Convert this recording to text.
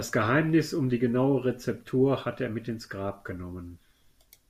Geheimnis um die genaue Rezeptur hat er mit ins Grab genommen.